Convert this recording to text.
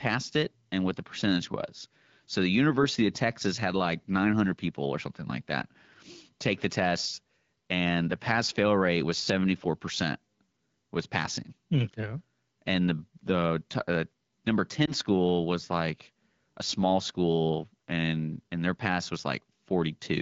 passed it and what the percentage was. So the University of Texas had like 900 people or something like that take the test, and the pass fail rate was 74% was passing. Okay. And the the uh, number 10 school was like a small school and and their pass was like 42